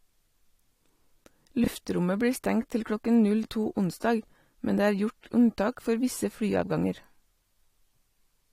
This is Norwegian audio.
Luftrommet blir stengt til kl. 02 onsdag, men det er gjort unntak for visse flyavganger.